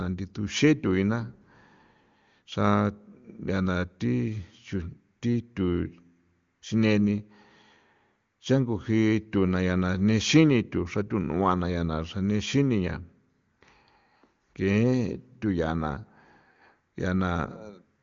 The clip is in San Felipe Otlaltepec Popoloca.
thi thuxe thue xra thi thu san cha nguji nuna thi thuxe thue xra thi xuthi thi thu sine ni xan nguji thu na ya na nexi nithu xra thunua ya na xra nexi ni ya nge thu ya na ya na